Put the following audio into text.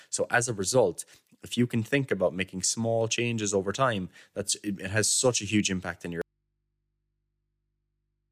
So as a result, if you can think about making small changes over time, that's it has such a huge impact on your